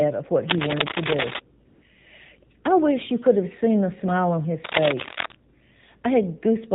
of what he wanted to do. I wish you could have seen the smile on his face. I had goosebumps